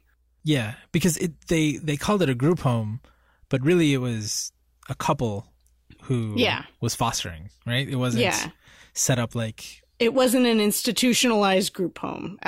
Yeah, because it, they they called it a group home, but really it was a couple who yeah. was fostering, right? It wasn't yeah. set up like it wasn't an institutionalized group home